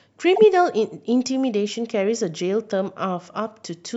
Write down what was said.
criminal in intimidation carries a jail term of up to two